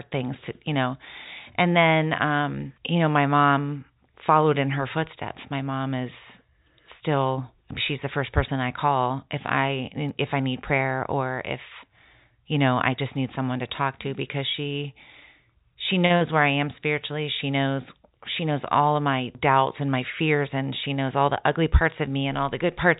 things to, you know. And then, um, you know, my mom followed in her footsteps. My mom is still she's the first person I call if I if I need prayer or if you know, I just need someone to talk to because she she knows where I am spiritually. She knows she knows all of my doubts and my fears and she knows all the ugly parts of me and all the good parts